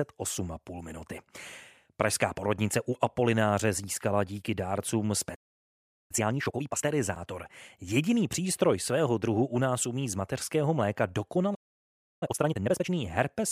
38,5 minuty. Pražská porodnice u Apolináře získala díky dárcům speciální šokový pasterizátor. Jediný přístroj svého druhu u nás umí z mateřského mléka dokonale odstranit nebezpečný herpesvirus